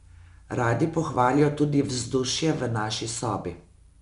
Radi pohvalijo tudi vzdušje v naši sobi.